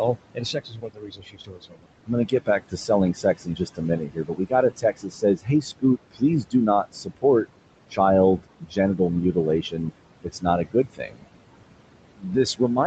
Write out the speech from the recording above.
and sex is one of the reasons she's doing so well I'm going to get back to selling sex in just a minute here but we got a text that says hey scoot please do not support child genital mutilation it's not a good thing this reminds